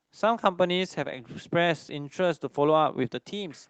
some companies have expressed interest to follow up with the teams